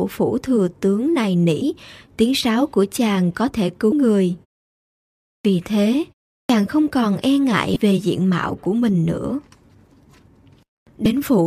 phủ thừa tướng này nỉ, tiếng sáo của chàng có thể cứu người. Vì thế, chàng không còn e ngại về diện mạo của mình nữa. Đến phủ